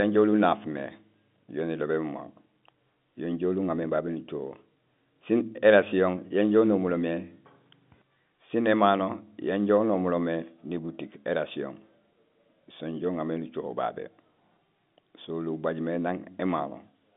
yanja oli unaaf mé yo nilobé mama yo injo oli uŋa mé babé nucoho sin érasihon yanja unomulo mé sin émano yanja unomulo mé nébitik arasihon so inja uŋa mé nucoho babé. So oli ubaj mé nang émano.